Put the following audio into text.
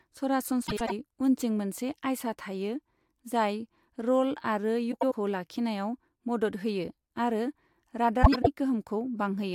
सरासनस्रायै उन्थिं मोनसे आयसा थायो, जाय रल आरो य'खौ लाखिनायाव मदद होयो आरो रादारनि गोहोमखौ बांहोयो।